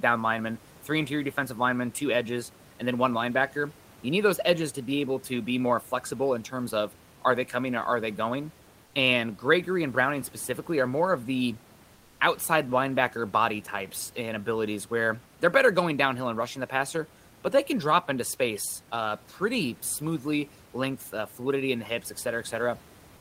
down linemen, three interior defensive linemen, two edges, and then one linebacker. You need those edges to be able to be more flexible in terms of are they coming or are they going? And Gregory and Browning specifically are more of the outside linebacker body types and abilities where they're better going downhill and rushing the passer, but they can drop into space uh, pretty smoothly, length, uh, fluidity in the hips, et cetera, et cetera.